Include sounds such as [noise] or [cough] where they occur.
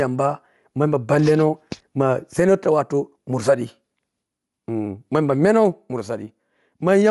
yamɓa ma yamba ɓalleno [noise] ma seneto watu mu saɗi um, ma yamba menou muri saɗi ma yan